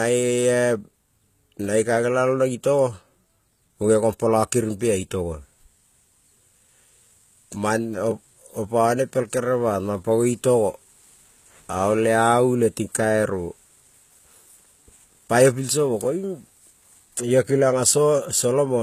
nelalom nane ka nelalo neng itogo mune gom polo kirimpe itogo mang opone pe kerebat, mang panoi itogo aol le a, ule ting kairo paio ping so mo koin vo kelion a solomon